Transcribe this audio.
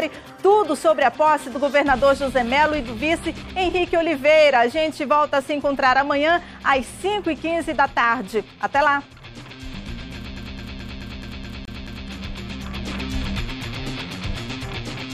tudo sobre a posse do governador José Melo e do vice Henrique Oliveira. A gente volta a se encontrar amanhã às 5h15 da tarde. Até lá!